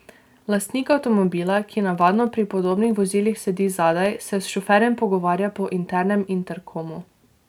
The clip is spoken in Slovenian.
Lastnik avtomobila, ki navadno pri podobnih vozilih sedi zadaj, se s šoferjem pogovarja po internem interkomu.